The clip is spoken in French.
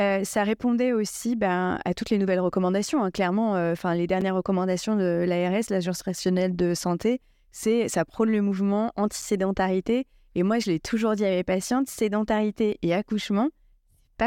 Euh, ça répondait aussi ben, à toutes les nouvelles recommandations. Hein. Clairement, enfin les dernières recommandations de l'ARS, l'Agence rationnelle de santé, c'est ça prône le mouvement anti-sédentarité. Et moi, je l'ai toujours dit à mes patientes, sédentarité et accouchement, pas